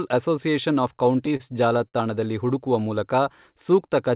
association of Counties ಜಾಲತಾಣದಲ್ಲಿ ಹುಡುಕುವ ಮೂಲಕ ಸೂಕ್ತ